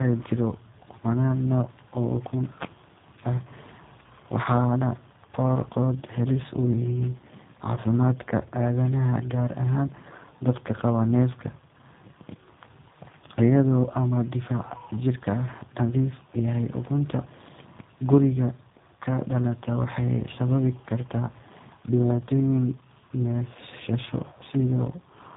jira kumannaan nooc oo ukun ah, waxaana qaarkood halis u yihiin caafimaadka aadanaha, gaar ahaan dadka qaba neef, xasaasiyad ama difaac jidhkooda daciif yahay. Ukunta guriga ka dhalata waxay sababi kartaa dhibaatooyin neefsasho sida